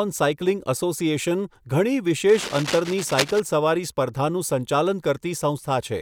Cycling association ઘણી વિશેષ અંતરની સાયકલ સવારી સ્પર્ધાનું સંચાલન કરતી સંસ્થા છે.